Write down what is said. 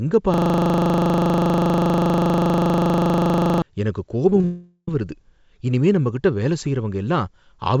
எங்க எனக்கு கோபம் வருது, இனிமே நம்ம கிட்ட வேலை செய்றவங்க எல்லாம்